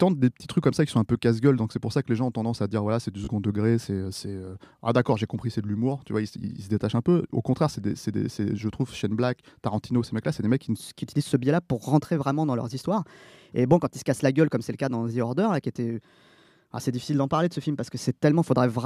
tente des petits trucs comme ça qui sont un peu casse-gueule, donc c'est pour ça que les gens ont tendance à dire voilà, c'est du second degré, c'est. Ah d'accord, j'ai compris, c'est de l'humour, tu vois, ils, se détachent un peu. Au contraire, c'est je trouve Shane Black, Tarantino, ces mecs-là, c'est des mecs qui, utilisent ce biais-là pour rentrer vraiment dans leurs histoires. Et bon, quand ils se cassent la gueule, comme c'est le cas dans The Order, qui était ah, c'est difficile d'en parler de ce film parce que c'est tellement, faudrait vraiment